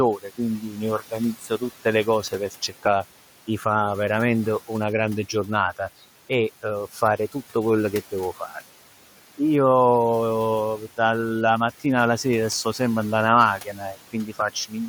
quindi mi organizzo tutte le cose p' cercà 'e fa veramente una grande giornata e p' fare tutto quello che devo fare. Io dalla mattina alla sera sto semp dint 'a 'na machina, quindi faccio migliaia